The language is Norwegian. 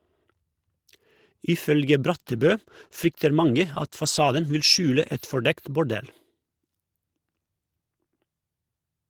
Ifølge Brattebø frykter mange at fasaden vil skjule et fordekt bordell.